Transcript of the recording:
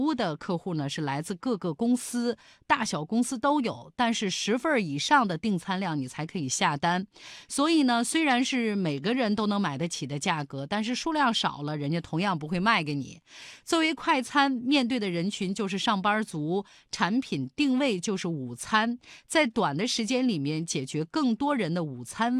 的客户呢是来自各个公司，大小公司都有。但是十份以上的订餐量你才可以下单。所以呢，虽然是每个人都能买得起的价格，但是数量少了，人家同样不会卖给你。作为快餐面对的人群就是上班族，产品定位就是午餐，在短的时间里面解决更多人的午餐